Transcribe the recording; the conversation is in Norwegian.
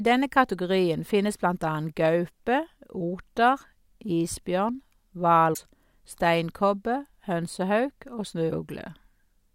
denne kategorien finnes blant annet gaupe, oter, isbjørn, hvalross, steinkobbe, hønsehauk og snøugle.